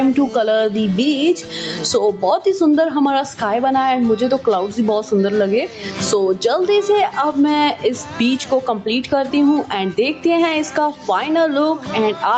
to colour the beach so so, बहुत ही सुंदर हमारा स्काई बना है एंड मुझे तो क्लाउड्स भी बहुत सुंदर लगे सो so, जल्दी से अब मैं इस बीच को कंप्लीट करती हूँ एंड देखते हैं इसका फाइनल लुक एंड